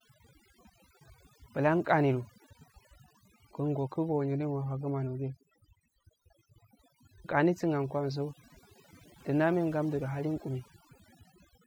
bulan agaido gun gokugo nilema nogeh mqanin suh ankko ansso din dda mehigon dudu halun inqume